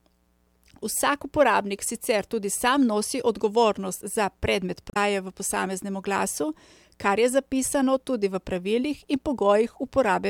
Vsak uporabnik sicer tudi sam nosi odgovornost za predmet prodaje v posameznem oglasu, kar je zapisano tudi v pravilih in pogojih uporabe